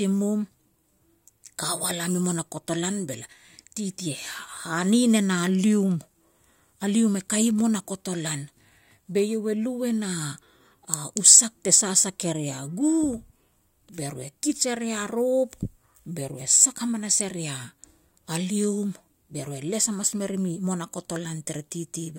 i mum. Ti ka ua lam i monakotolan, titi e hane ne na lium, a lium e kai i monakotolan, be iau e lu e na a-a u sak te sasak e ria gu, be ru e kij e ria rop, be ru e sak hamanas e ria a lium, be ru e les hamans me rim i monakotolan tere titi be